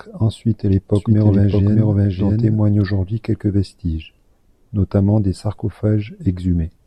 ensuite l'époque mérovingienne, dont témoignent aujourd'hui quelques vestiges, notamment des sarcophages exhumés.